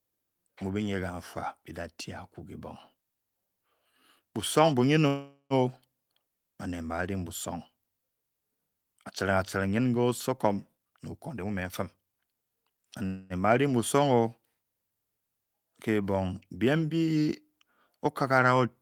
bii nyke ka fua bi dati aku kibong busong mbu nyn o baned bairing busong atchiring nynke oso kom ne okundi mu me ufum baned ba run busong-o ke-bong biem nbi okagara